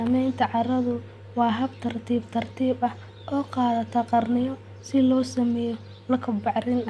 Samaynta carradu waa hab tartiib tartiib ah, oo qaadata qarniyo si loo sameeyo lakab bacrin